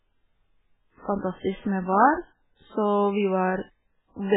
Fanastisk med vær, så vi var